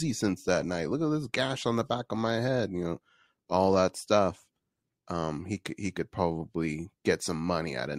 since that night. Look at this gash on the back of my head, you know, all that stuff. Um, he could he could probably get some money out of